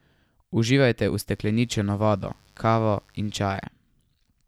Uživajte ustekleničeno vodo, kavo in čaje.